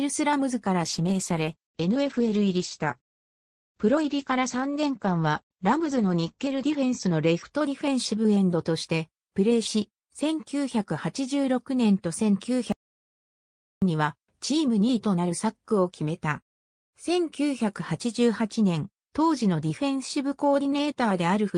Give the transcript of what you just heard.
ルスラムズから指名され、NFL 入りした。プロ入りから3年間は、ラムズのニッケルディフェンスのレフトディフェンシブエンドとして、プレーし、1986年と1987には、チーム2位となるサックを決めた。1988年、当時のディフェンシブコーディネーターであるフ